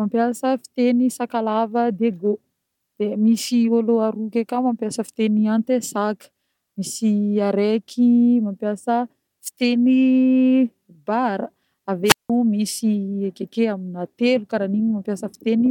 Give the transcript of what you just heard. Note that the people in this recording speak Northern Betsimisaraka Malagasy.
mampiasa fiteny Sakalava-Diègo, de misy ôlo aroa ake koa mampiasa fiteny Antesaka, misy areky mampiasa fiteny Bara, avy eo misy akeke amina telo karan'igny mampiasa fiteny